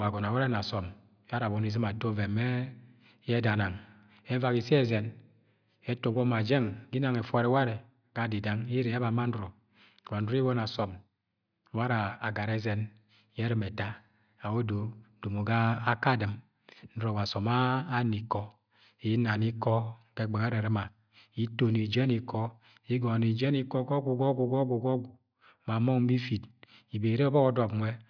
ware, na asom ye ara abọni izɨ̃m ato ọvẹn yẹ eda nang. evak ise ezen ẹtọgbo ma jen ga adidang ye, eba ma nọrọ wa nọrọ isọnọ asọm wa ana agara ẹzẹn yẹ erima ẹta ga odo, domo ga odo, domo ga ake adɨ̃m norọ asọm aha ikọ. inna ni ikọ ga egbeghe erɨ̃rɨ̃ma, itonijen ikọ, igọnọ ni jẹn ikọ ga agwugà ọgwu, ga ọgwu. ma nrọng ma ifit ibere ire̱ o̱bọk ọdọm nwẹ